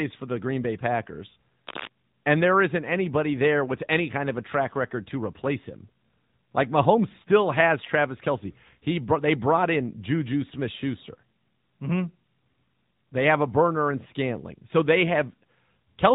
for the Green Bay Packers, and there isn't anybody there with any kind of a track record to replace him. Like Mahomes still has Travis Kelce. He br- they brought in Juju Smith Schuster. Mm-hmm. They have a burner and Scantling, so they have